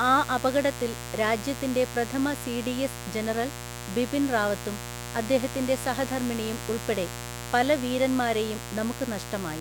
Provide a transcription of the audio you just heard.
ആ അപകടത്തില്‍ രാജ്യത്തിന്‍റെ പ്രഥമ സിഡിഎസ്സ് ജനറല്‍ ബിപിന്‍ റാവത്തും അദ്ദേഹത്തിന്‍റെ സഹധര്‍മ്മിണിയും ഉള്‍പ്പെടെ പല വീരന്മാരെയും നമുക്ക് നഷ്ടമായി.